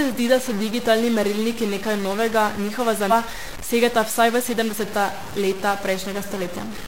zdi, da so digitalni merilniki nekaj novega, njihova segata vsaj v sedemdeseta leta prejšnjega stoletja.